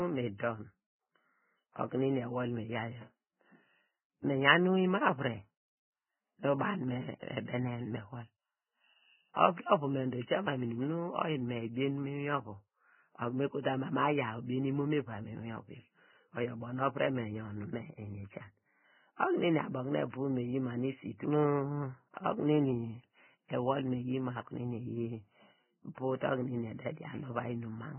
mi don okunu mi wol me ya yor, mi yan imo avire nu eni ebene ewol, ovure ovu me dor ojama mu inum nu oyi nu me ebienem mi inwin ovu, ovu me kotuam mu mame aya obie imome iva mi inwin ovu yor oyor ubo nu me nu ovure me yor eja, okunu eni abo kunu ebow me yi ma yor nu isi itul, okunu eni ewol me yi ma kunu mi yi bow te okuno eni eda me dian mu iwai inum